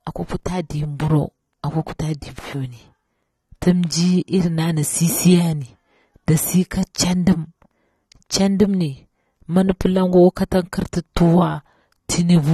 Akwa kuta dir buru akwa kutadir riu ni, tig mji iri nana sisiyarno, dasi ka tchadim, tchadim mi mi, dipila gwa kata kicti tuwa tinubu,